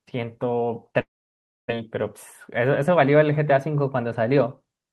ciento ahí, pero pues, eso, eso valió el GTA cinco cuando salió.